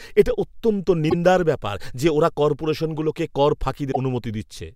এটা অত্যন্ত নিন্দার ব্যাপার যে ওরা কর্পোরেশনগুলোকে কর ফাঁকি অনুমতি দিচ্ছে।